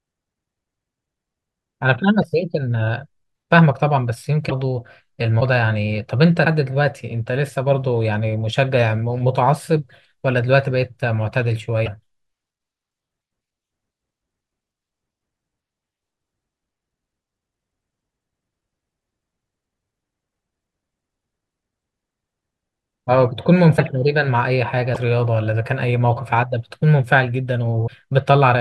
انا فاهمك بس يمكن فاهمك طبعا بس يمكن برضو الموضوع ده يعني طب انت لحد دلوقتي انت لسه برضو يعني مشجع يعني م- متعصب ولا دلوقتي بقيت معتدل شوية اه بتكون منفعل تقريبا مع اي حاجة رياضة ولا اذا كان اي موقف عدى بتكون منفعل جدا وبتطلع